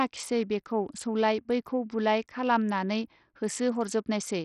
नायाखिसै बेखौ सौलाय बैखौ बुलाय खालामानानै होसो हरजोबनायसै